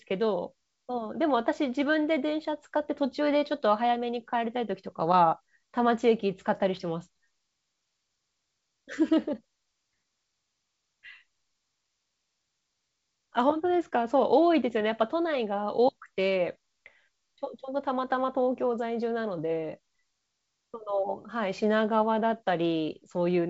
けど、うん、でも私自分で電車使って途中でちょっと早めに帰りたい時とかは、田町駅使ったりしてます。あ、本当ですかそう、多いですよね。やっぱ都内が多くて、ちょ、ちょうどたまたま東京在住なので、その、はい、品川だったり、そういう